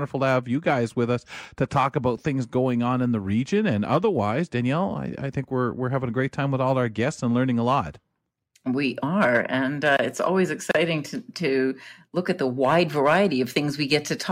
wonderful to have you guys with us to talk about things going on in the region and otherwise. Danielle, I, I think we're we're having a great time with all our guests and learning a lot. We are, and uh, it's always exciting to, to look at the wide variety of things we get to